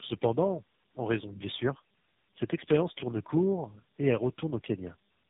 Cependant, en raison de blessures, cette expérience tourne court et elle retourne au Kenya.